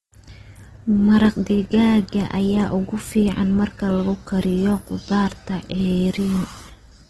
Maraq digaaga ayaa ugu fiican marka lagu kariyo khudaarta ceeriin.